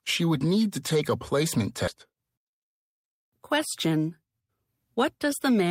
She would need to take a placement test first. Question What does the